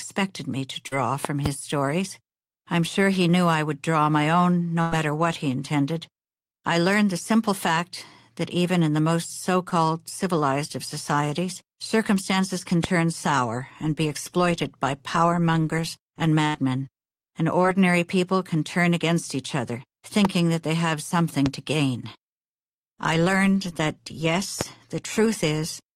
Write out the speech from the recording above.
expected me to draw from his stories. I'm sure he knew I would draw my own no matter what he intended. I learned the simple fact that even in the most so called civilized of societies, circumstances can turn sour and be exploited by power mongers and madmen, and ordinary people can turn against each other, thinking that they have something to gain. I learned that, yes, the truth is